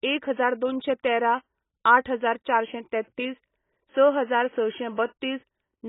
एक हजार दोनशें तेरा, आठ हजार चारशें तेत्तीस, स हजार सशें बत्तीस,